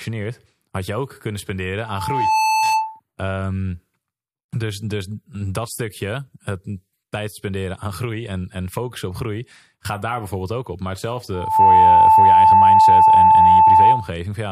functioneert, had je ook kunnen spenderen aan groei. Ja. Ehm, dus, dus dat stukje, het tijd spenderen aan groei en, en focussen op groei, gaat daar bijvoorbeeld ook op. Maar hetzelfde voor je, voor je eigen mindset en, en in je privéomgeving. ja,